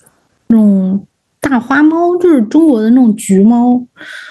那种大花猫，就是中国的那种橘猫，